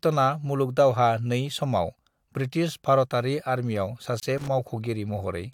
सत्यना मूलूग दावहा II समाव ब्रिथिस भारातारि आरमियाव सासे मावख'गिरि महरै